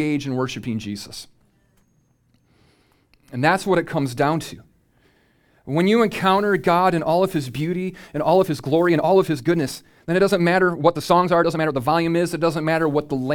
engage in worshiping Jesus. And that's what it comes down to. When you encounter God in all of his beauty and all of his glory and all of his goodness, then it doesn't matter what the songs are, it doesn't matter what the volume is, it doesn't matter what the